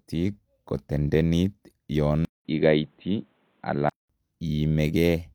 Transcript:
kototik ketendenit yoon ikaiti ala iimekee